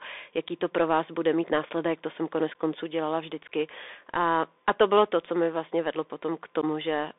jaký to pro vás bude mít následek. To jsem konec konců dělala vždycky a, a to bylo to, co mi vlastně vedlo potom k tomu, že,